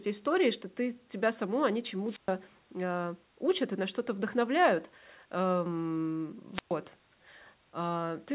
эти истории, что ты тебя саму они чему-то э, учат и на что-то вдохновляют. Эм, вот. Э, ты